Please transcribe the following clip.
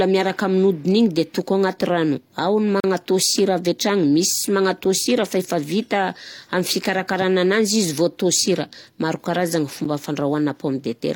miaraka amin'ny hodiny igny de atoko agnaty rano, ao ny magnatao sira avy hatrany, misy sy magnatosy sira fa efa vita amin'ny fikarakarana ananzy izy vô atao sira, maro karazagny fomba fandrahoana pomme de terre.